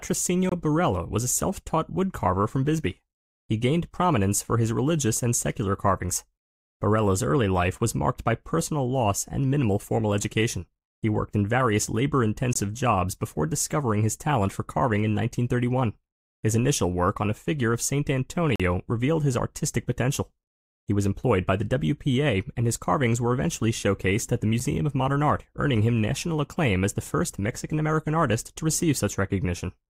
Patrocinio Barela was a self taught wood carver from Bisbee? He gained prominence for his religious and secular carvings. Barela's early life was marked by personal loss and minimal formal education. He worked in various labor intensive jobs before discovering his talent for carving in 1931. His initial work on a figure of St. Antonio revealed his artistic potential. He was employed by the WPA, and his carvings were eventually showcased at the Museum of Modern Art, earning him national acclaim as the first Mexican American artist to receive such recognition.